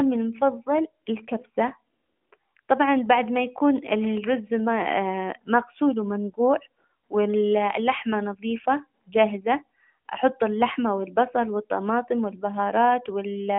المفظل الكبسة، طبعا بعد ما يكون الرز م- مغسول ومنجوع، واللحمة نظيفة جاهزة، أحط اللحمة والبصل والطماطم والبهارات، وال-